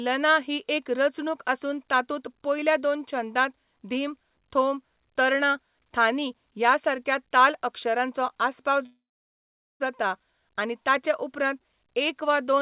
थिल्लना ही एक रचणूक आसून तातूंत पयल्या दोन छंदांत धीम, थोम, तरणा, थानी ह्या सारक्या ताल अक्षरांचो आस्पाव जाता आनी ताचे उपरांत एक वा दोन